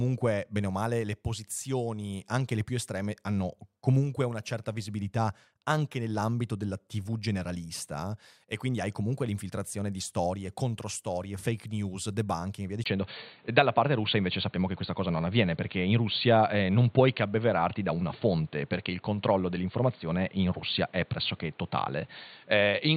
comunque, bene o male, le posizioni, anche le più estreme, hanno comunque una certa visibilità anche nell'ambito della TV generalista e quindi hai comunque l'infiltrazione di storie, controstorie, fake news, debunking e via dicendo. Dalla parte russa invece sappiamo che questa cosa non avviene perché in Russia eh, non puoi che abbeverarti da una fonte perché il controllo dell'informazione in Russia è pressoché totale. Eh, in